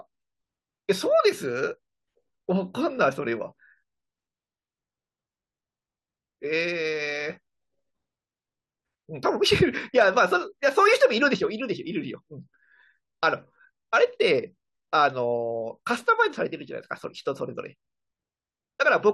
え、そうですわかんない、それは。ええー、うん多分見てる。いや、まあ、そ、いや、そういう人もいるでしょ。いるでしょ。いるよ。うん。あの、あれって、あのーカスタマイズされてるじゃないですか。それ、人それぞれ。だから僕